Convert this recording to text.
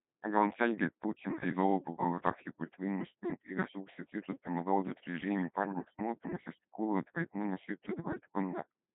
Aga on selge, et Putin ei loobu vabatahtlikult võimust ning igasugused jutud tema loodud režiimi paremaks muutumisest kuuluvad vaid muinasjuttude valdkonda.